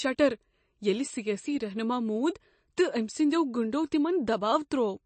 Shutter ییٚلہ سیٲسی رہنما موٗد تہٕ أمہِ سٕنٛدیو گنٛڈو تمن دباو تروو۔